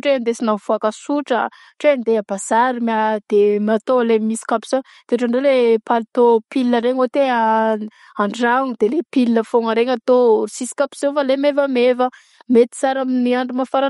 ôtran hoe ndesinao mivaoka sotra ôtran hoe andeha à bazary ma de atao agnle misy kapisô de ôhatra ndray le palitô pull regny ôhatra hoe atragno de pull foagna regny atao tsisy kapison fa le mevamevagna mety sara amin'ny andro mafagna